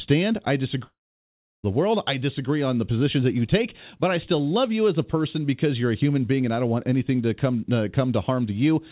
stand. I disagree the world. I disagree on the positions that you take, but I still love you as a person because you're a human being and I don't want anything to come uh, come to harm to you